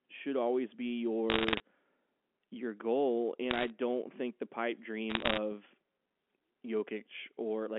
should always be your your goal. And I don't think the pipe dream of Jokic or like